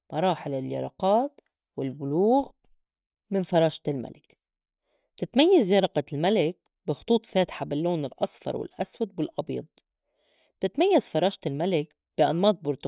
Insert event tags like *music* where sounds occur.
مراحل اليرقات والبلوغ *noise* من فراشة الملك بتتميّز يرقة الملك بخطوط فاتحة بالّون الأصفر والأسود والأبيض، بتتميّز فراشة الملك بي أنماط